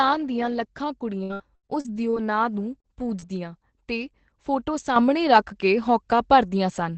ਦੀਆਂ ਲੱਖਾਂ ਕੁੜੀਆਂ ਉਸ ਦਿਓ ਨਾਂ ਨੂੰ ਪੂਜਦੀਆਂ, ਤੇ ਫੋਟੋ ਸਾਹਮਣੇ ਰਖ ਕੇ ਹਉਕਾ ਭਰਦੀਆਂ ਸਨ.